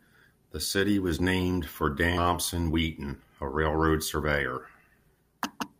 The city was named for Daniel Thompson Wheaton, a railroad surveyor.